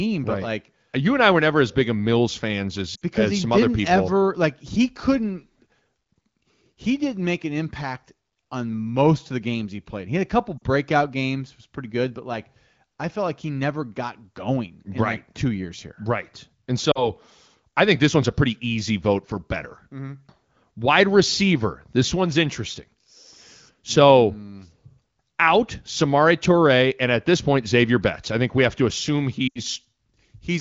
team but right. like you and I were never as big a Mills fans as because as some other people ever like he couldn't he didn't make an impact on most of the games he played. He had a couple breakout games, was pretty good, but like I felt like he never got going right. Like two years here. Right. And so I think this one's a pretty easy vote for better. Mm-hmm. Wide receiver. This one's interesting. So mm. out Samori Toure and at this point Xavier Betts. I think we have to assume he's he's